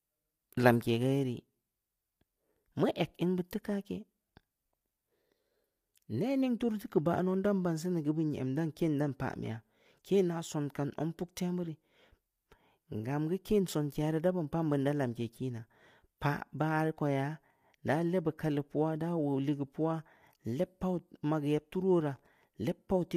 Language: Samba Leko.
lamke gaa ye rii, mu eg in beud teu kakeh, nening turuu teu keu baah nou, dan baan senii geu beun em dan ken dan pabe ya, kena son kan zong puk temu rii, ngam geu ken sonkeya rii, da beun pan beun da lamke kiinaqa, paah baajh rii ko yaa, da lebue kaleu puuwaa, da weuw ligeu puwaa, leb pauw mageu yeb tu ruu wo raa, leb pwuw